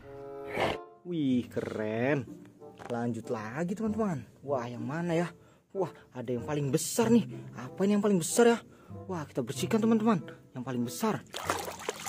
Wih, keren. Lanjut lagi teman-teman. Wah, yang mana ya? Wah, ada yang paling besar nih. Apa ini yang paling besar ya? Wah, kita bersihkan teman-teman. Yang paling besar.